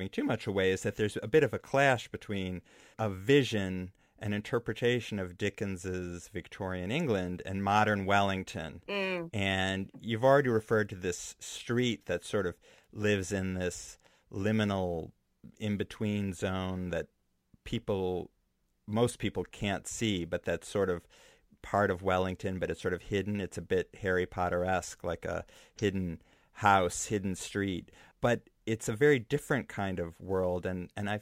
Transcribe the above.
too much away, is that there's a bit of a clash between a vision an interpretation of Dickens's Victorian England and modern Wellington. Mm. And you've already referred to this street that sort of lives in this liminal in between zone that people most people can't see, but that's sort of part of Wellington, but it's sort of hidden. It's a bit Harry Potter esque, like a hidden house, hidden street. But it's a very different kind of world, and and I